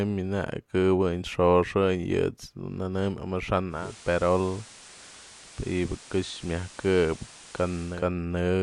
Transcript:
na'ak këwën xoxën yët's dun nënëm amaxa'an a'am nebia yë perolë ji'iby këxë myaj kë'ëp ka'anë